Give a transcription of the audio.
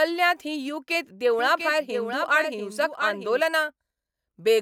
चल्ल्यांत हीं U. K. त देवळां भायर हिंदूं आड हिंसक आंदोलनां?